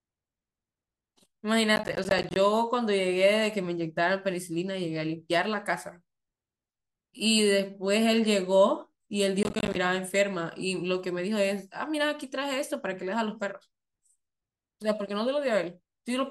Imagínate, o sea, yo cuando llegué de que me inyectaron penicilina, llegué a limpiar la casa. Y después él llegó y él dijo que me miraba enferma. Y lo que me dijo es, ah, mira, aquí traje esto para que le des a los perros. O sea, porque no se lo dio a él. Sí, los